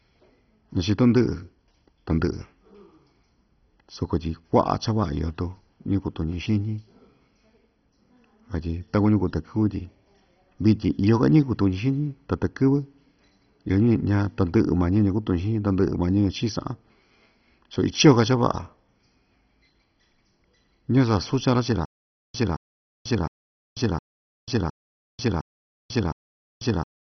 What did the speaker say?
ñachito ndɨ'ɨ tandɨ'ɨ soko tyi kua'a cha va'a tu ñɨvɨ kutuñi xiñi vatyi ta kuñu kuu takɨ́vɨ tyi vityin iyo‑ka ñɨvɨ kutuñi xiñi ta takɨ́vɨ iyo ñɨvɨ ña tandɨ'ɨ ma ñɨvɨ ñakutuñi xiñi tandɨ'ɨ maa ñɨvɨ chiñi sa'an so ichío‑ka cha va'a ñasasuchan‑ra chii‑ra